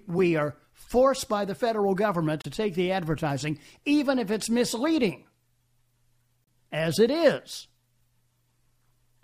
we are forced by the federal government to take the advertising, even if it's misleading, as it is.